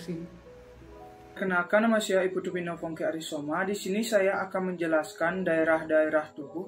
Kenakan saya Ibu Dupino Fongke Arisoma, di sini saya akan menjelaskan daerah-daerah tubuh